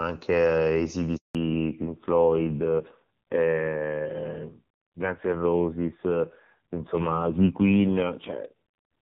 anche AC/DC, Pink Floyd, eh, Guns N' Roses. insomma, King Queen, cioè,